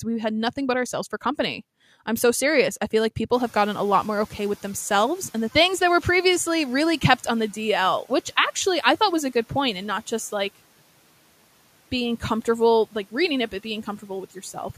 we've had nothing but ourselves for company. I'm so serious. I feel like people have gotten a lot more okay with themselves and the things that were previously really kept on the DL, which actually I thought was a good point and not just like being comfortable like reading it but being comfortable with yourself